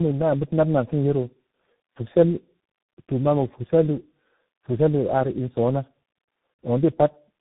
nab kiinii, puksel keu tuu man be keu puksel aah rii in sona, zond dey pat,